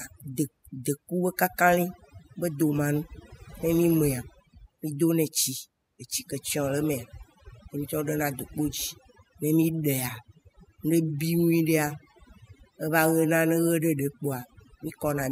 de- deku be kakãli be domanu ye mi mea mi do nɛ tsi. etsi ke tsuɔ̃ le mea ye mi tsɔ ɖe na dokpo dzi ne mi ɖɛa ne bi nyuiɖea eva ɣena ne ɣe ɖeɖe kpoa mi kɔna